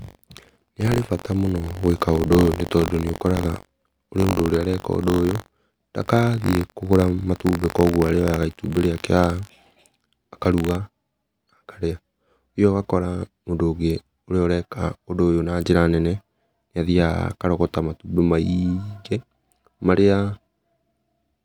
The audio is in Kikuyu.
Nĩ harĩ bata mũno gũĩka ũndũ ũyũ nĩ tondũ nĩũkoraga kũrĩ mũndũ ũrĩa areka ũndũ ũyũ, ndagathiĩ kũgũra matũmbi kogũo arĩoyaga itũmbĩ rĩake haha akarũga akarĩa nĩ ũthiaga ũgakora mũndũ ũngĩ ũrĩa areka ũndũ ũyũ na njĩra nene, nĩ athiaga akarogota matũmbi maiingĩ marĩa